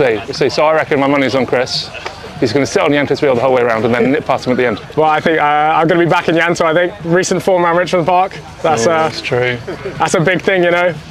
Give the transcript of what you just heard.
see. We'll see. So I reckon my money's on Chris. He's going to sit on Yanto's wheel the whole way around and then nip past him at the end. Well, I think uh, I'm going to be back in Yanto. I think recent form around Richmond Park. That's, uh, that's true. That's a big thing, you know.